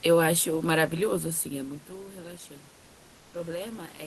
eu acho maravilhoso, assim, é muito relaxante. O Problema é